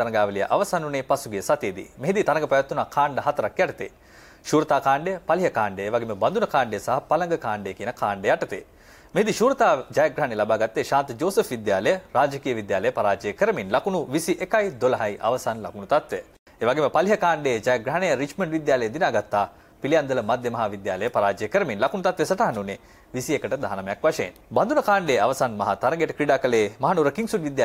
තරගාවලිය අවසන් වුණේ පසුගිය සතියේදී. මෙහිදී තරඟ පැවැත්වුණා කාණ්ඩ හතරක් යටතේ. ශූරතා කාණ්ඩය, පලිහ කාණ්ඩය, වගේම බඳුන කාණ්ඩය සහ පළඟ කාණ්ඩය කියන කාණ්ඩ යටතේ. මෙහිදී ශූරතා ජයග්‍රහණය ලබාගත්තේ ශාන්ත ජෝසප් විද්‍යාලය රාජකීය විද්‍යාලය පරාජය කරමින් ලකුණු 21යි 12යි අවසන් ලකුණු තත්ත්වය. ඒ වගේම පලිහ කාණ්ඩයේ ජයග්‍රහණය රිච්මන්ඩ් විද්‍යාලය දිනාගත්තා පිළියන්දල මධ්‍ය මහාවිද්‍යාලය පරාජය කරමින් ලකුණු තත්ත්වය සටහනුනේ 21කට 19ක් වශයෙන්. බඳුන කාණ්ඩයේ අවසන් මහා තරගයට ක්‍රීඩා කළේ මහනුවර කිංසුඩ් විද්‍යාලය